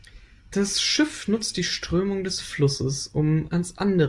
Das Schiff nutzt die Strömung des Flusses, um ans andere